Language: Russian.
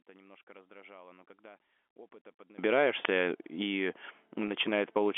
это немножко раздражало, но когда опыта поднабираешься и начинает